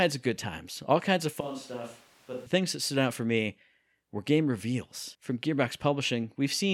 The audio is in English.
kinds of good times, all kinds of fun stuff. But the things that stood out for me were game reveals. From Gearbox Publishing, we've seen